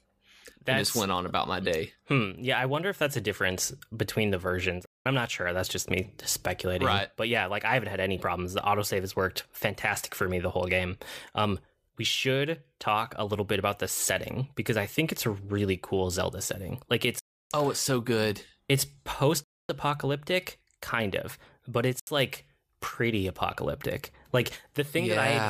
that I just went on about my hmm. day. Hmm. Yeah, I wonder if that's a difference between the versions, and I'm not sure. That's just me speculating. Right. But yeah, like I haven't had any problems. The autosave has worked fantastic for me the whole game. Um, we should talk a little bit about the setting because I think it's a really cool Zelda setting. Like it's oh, it's so good. It's post-apocalyptic, kind of, but it's like pretty apocalyptic. Like the thing yeah. that I